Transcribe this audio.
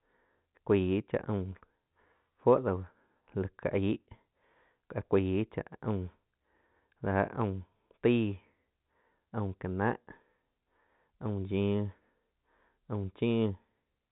cuaig cháh aum fuo dau láh ká aig cuaí chá aum náh aum taíh, aum ká ná, aum yiuh, aum chiuh,